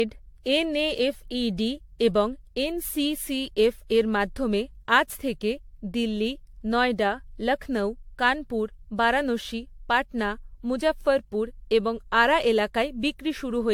N A F E D এবং এন.সি.সি.এফের মাধ্যমে আজ থেকে দিল্লি, নয়ডা, লক্ষ্ণৌ, কানপুর, বারাণসী, পাটনা, মুজফফরপুর এবং আরা এলাকায় বিক্রি শুরু